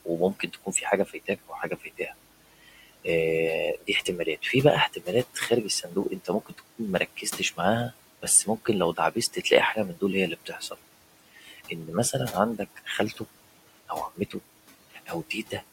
وممكن تكون في حاجه فايتاك او حاجه فايتاها آه دي احتمالات في بقى احتمالات خارج الصندوق انت ممكن تكون مركزتش معاها بس ممكن لو دعبست تلاقي حاجه من دول هي اللي بتحصل ان مثلا عندك خالته او عمته او تيتا